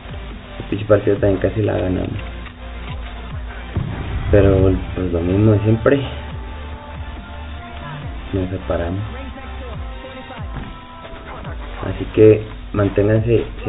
Pinche partido también casi la ganamos. Pero pues lo mismo de siempre. Nos separamos. Así que manténganse